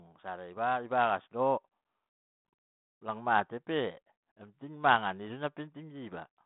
bulung gadung matabo ilala sude.